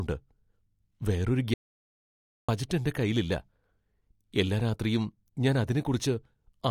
ഉണ്ട് , വേറൊരു ബജറ്റ് എന്റെ കൈയിൽ ഇല്ല . എല്ലാ രാത്രിയും ഞാൻ അതിനെക്കുറിച്ച്